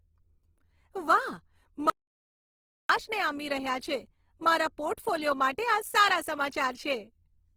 વાહ, આકાશને આંબી રહ્યા છે! મારા પોર્ટફોલિયો માટે આ સારા સમાચાર છે.